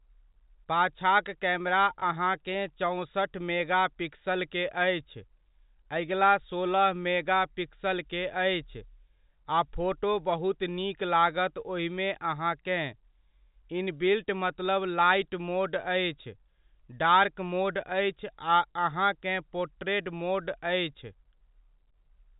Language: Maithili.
पाछाक कैमरा अहाँकेँ चौँसठि मेगा पिक्सलके अछि, अगिला सोलह मेगा पिक्स़लके अछि। आ फोटो बहुत नीक लागत ओहिमे अहाँकेँ, इनबिल्ट मतलब लाइट मोड अछि, डार्क मोड अछि आ अहाँकेँ पोर्ट्रेट मोड अछि।